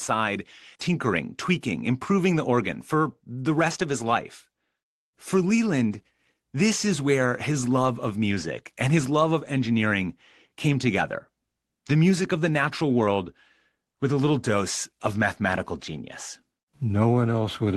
outside, tinkering, tweaking, improving the organ for the rest of his life. For Leland, this is where his love of music and his love of engineering came together the music of the natural world with a little dose of mathematical genius. No one else would